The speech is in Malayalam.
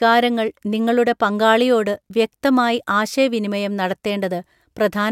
വികാരങ്ങൾ നിങ്ങളുടെ പങ്കാളിയോട് വ്യക്തമായി ആശയവിനിമയം നടത്തേണ്ടത്